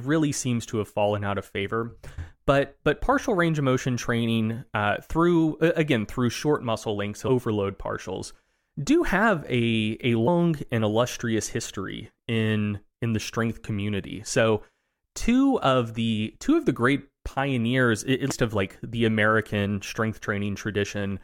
really seems to have fallen out of favor but but partial range of motion training uh, through again through short muscle length so overload partials, do have a a long and illustrious history in in the strength community. So two of the two of the great pioneers, at least of like the American strength training tradition,